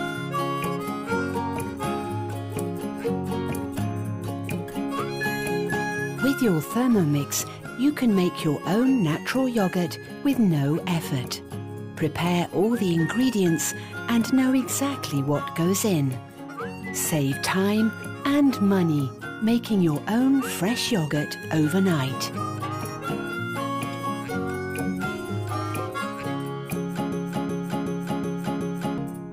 With your Thermomix, you can make your own natural yogurt with no effort. Prepare all the ingredients and know exactly what goes in. Save time and money making your own fresh yogurt overnight.